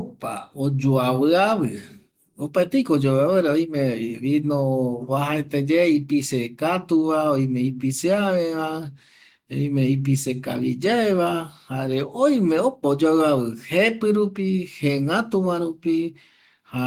opa oyoavƚavƚ opaerteiko oyoavƚavƚ oime vino oajaeteye ipise katuva, oime ipiseaveva, oime ipise kavi yaeva jare oime opa oyoavƚavƚ jepƚ rupi jengatuva rupi